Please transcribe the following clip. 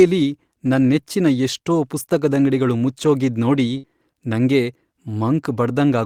ನನ್ ನೆಚ್ಚಿನ ಎಷ್ಟೋ ಪುಸ್ತಕದಂಗ್ಡಿಗಳು ಮುಚ್ಚೋಗಿದ್ ನೋಡಿ ನಂಗೆ ಮಂಕ್ ಬಡ್ದಂಗಾಗೋಯ್ತು.